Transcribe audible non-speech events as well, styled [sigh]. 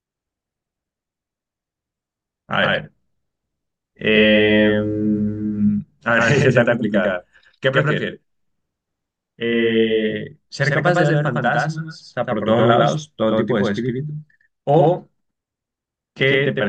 A ver, eh, a ver, [laughs] esa está complicada. ¿Qué prefieres? Eh, ¿ser capaz de ver fantasmas, o sea, por todos lados, todo tipo de espíritu, o que te